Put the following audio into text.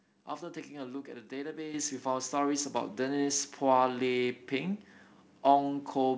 after taking a look at the database we found stories about Denise Phua Lay Peng Ong Koh